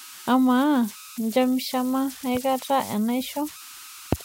Amaa, injamishama aikata enaisho?